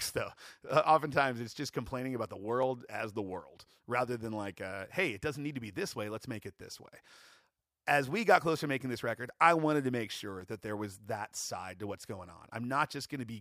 though. Uh, oftentimes, it's just complaining about the world as the world, rather than like, uh, "Hey, it doesn't need to be this way. Let's make it this way." as we got closer to making this record, I wanted to make sure that there was that side to what's going on. I'm not just going to be